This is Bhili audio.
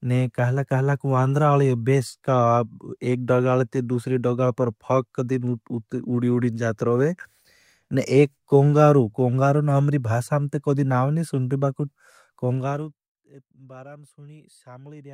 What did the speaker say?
ने कहला कहला क्वांद्राल ये बैस का एक डौगाल ती दूसरी डौगाल पर फाक कदिन उड़ी उड़ी जात रहे। ने एक कोंगारू, कोंगारू ना हमरी भासाम ते कदी नावनी सुनती बाकुर,